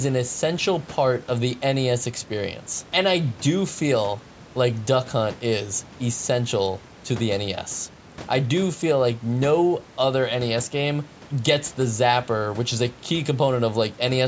an essential part of the NES experience. And I do feel like Duck Hunt is essential to the NES. I do feel like no other NES game gets the zapper, which is a key component of like NES